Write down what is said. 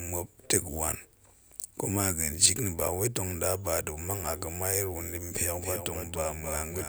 muop wan, kuma ga̱njik bawai tong da ba da̱mang a ga̱mai run npe hok ba tong muan ga̱